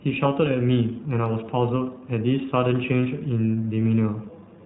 he shouted at me and I was puzzled at this sudden change in demeanour